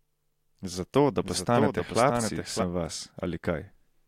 Zato, da postanete hlapci, sem vas, ali kaj?